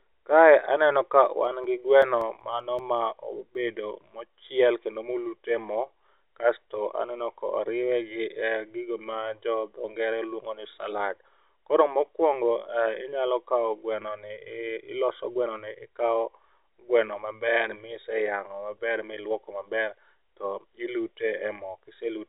Kae aneno ka wan gi gweno mano ma obedo mochiel kendo molut e mo kasto aneno ka oriwe gi gigo ma dho ngere luongo ni salad, koro mokuongo inyalo kawo gwenoni iloso gwenoni ikawo gweno maber maiseyang'o maber miluoko maber to iluto e mo ka iselute